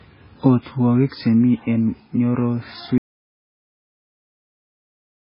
otwogik che mi eng' nyororosyek